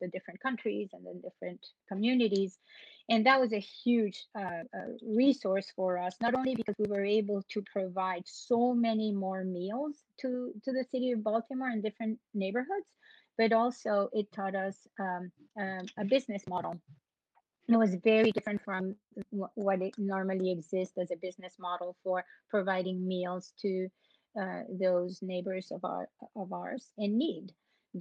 the different countries and the different communities and that was a huge uh, uh resource for us not only because we were able to provide so many more meals to to the city of baltimore in different neighborhoods but also it taught us um, um, a business model. It was very different from what it normally exists as a business model for providing meals to uh, those neighbors of our of ours in need